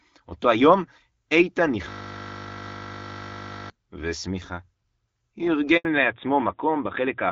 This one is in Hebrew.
אותו היום איתן נכנס ושמיכה. ארגן לעצמו מקום בחלק